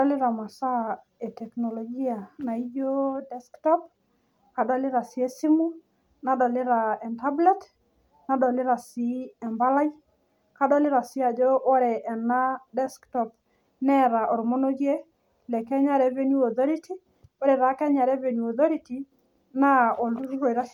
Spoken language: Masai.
imasaa e teknologia naijo desktop kadolita sii esimu nadolita e tablet nadolita sii embalai, nadolita sii ajo ore ena desktop neeta ormonokie Le KRA, ore taa KRA naa oltururr oitasheki